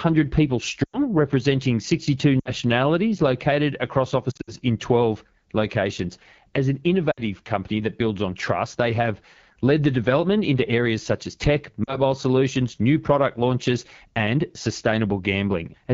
people strong, representing 62 nationalities, located across offices in 12 locations. As an innovative company that builds on trust, they have led the development into areas such as tech, mobile solutions, new product launches, and sustainable gambling. As